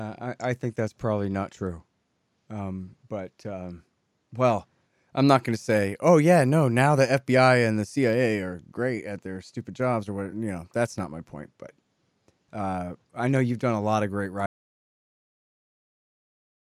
uh, I, I, think that's probably not true um, but um, well i'm not going to say oh yeah no now the fbi and the cia are great at their stupid jobs or what you know that's not my point but uh, I know you've done a lot of great writing I've